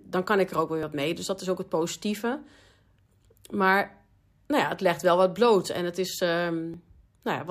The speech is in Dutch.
dan kan ik er ook weer wat mee. Dus dat is ook het positieve. Maar nou ja, het legt wel wat bloot. En het is, ehm, nou ja, wat